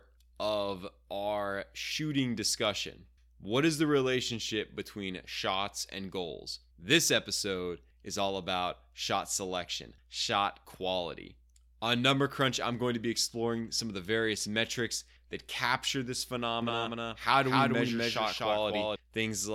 of our shooting discussion. What is the relationship between shots and goals? This episode is all about shot selection, shot quality. On Number Crunch, I'm going to be exploring some of the various metrics that capture this phenomena. How do we measure shot quality? Things